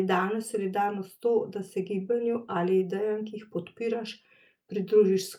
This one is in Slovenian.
danes solidarnost to, da se gibanju ali idejam, ki jih podpiraš, pridružiš s